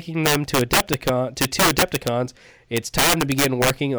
them to Adepticon to two Adepticons, it's time to begin working